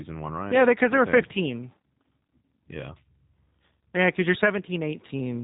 season one, right? Yeah, because they, they were think. 15. Yeah. Yeah, because you're 17, 18